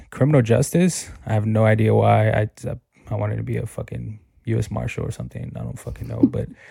criminal justice. I have no idea why. I I wanted to be a fucking U.S. Marshal or something. I don't fucking know, but